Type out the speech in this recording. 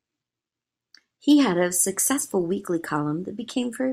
He had a successful weekly colum that became very